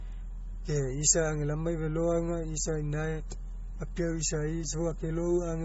Ke isa ega laomai felo aga isa inae papiau isa safa kelou